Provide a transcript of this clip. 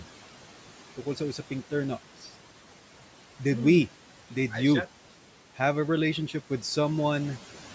tukol sa usaping turn-offs. Did hmm. we, did you, have a relationship with someone